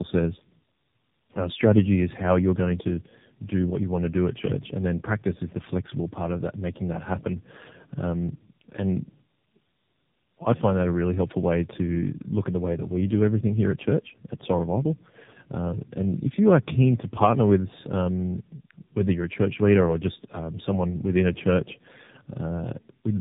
says. Uh, strategy is how you're going to do what you want to do at church, and then practice is the flexible part of that, making that happen. Um, and I find that a really helpful way to look at the way that we do everything here at church at Soul Revival. Uh, and if you are keen to partner with um, whether you're a church leader or just um, someone within a church, uh, we